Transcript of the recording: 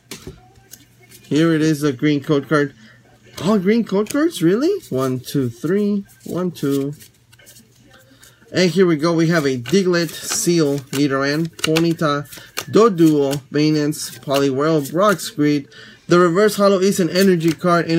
Here it is, the green code card. All green code cards? Really? One, two, three, one, two. And here we go. We have a Diglett, Seel, Nidoran, Ponyta, Doduo, Maintenance, Poliwhirl, Rock Screed. The reverse hollow is an energy card in